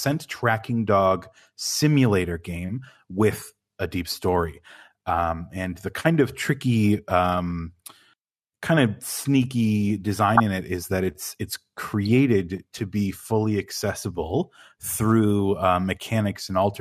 scent tracking dog simulator game with a deep story. Um, and the kind of tricky. Um, kind of sneaky design in it is that it's it's created to be fully accessible through uh, mechanics and